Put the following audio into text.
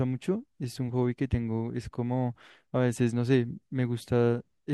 mucho es un hobby que tengo, es como a veces, no sé, me gusta